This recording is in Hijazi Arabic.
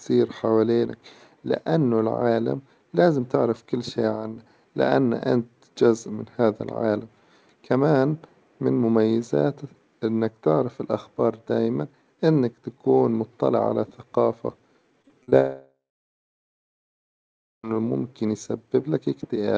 تصير حوالينك، لأن العالم لازم تعرف كل شي عنه، لأن أنت جزء من هذا العالم كمان من مميزات إنك تعرف الأخبار دايما، إنك تكون متطلع على ثقافة لكن إنه ممكن يسبب لك اكتئاب.